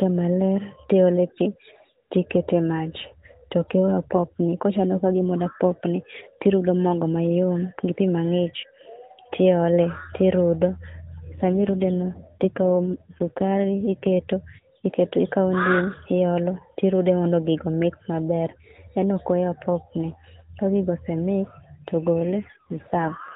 maler, tiole pi, tikete mach. Tok iwe opopni. Kochalo ka gima odwa popni tirudo mogo mayom, gi pi mang'ich, tiole, tirudo. Sama irude no tikao sukari iketo, ikete ikao ndim iolo, tirude mondo gigo o mix maber. En ok onyal popni. Ka gigo ose mix to gole i serve.